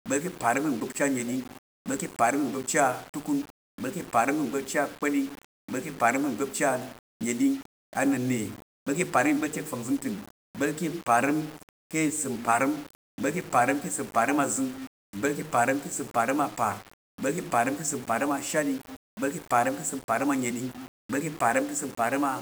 pa̱ parəm gba̱pchi anəɗing, ìgba̱l pa̱ parəm gba̱pchi atukun, ìgba̱l pa̱ parəm gba̱pchi afangshat, ìgba̱l pa̱ parəm gba̱pchi a nənna̱, ìgba̱l pa̱ parəm gba̱pchi afangzəngtəng, ìgba̱l pa̱ parəm ka̱ ìsəm parəm azəng, ìgba̱l pa̱ parəm ka̱ ìsəm parəm aparəm, ìgba̱l pa̱ parəm ka̱ ìsəm parəm ashatɗing, ìgba̱l pa̱ parəm ka̱ ìsəm parəm anəɗing, ìgba̱l pa̱ parəm ka̱ ìsəm parəm